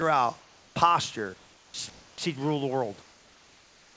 out posture, she'd rule the world.